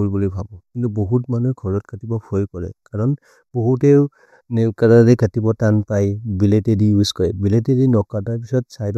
बोलि भवु। कुन्दु बहुत् मनुये खरद् खतिब फोए करे, करन् बहुते नेउकरदे खतिब तन् पए। भिलेते दी उस्करे, बिलेते दी नोकत बेसत् छहिरत्